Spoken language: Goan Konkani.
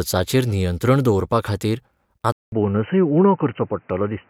खर्चाचेर नियंत्रण दवरपाखातीर आतां बोनसय उणो करचो पडटलो दिसता.